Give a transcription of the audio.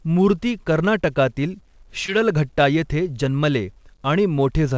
मूर्ती कर्नाटकातील शिडलघट्टा येथे जन्मले आणि मोठे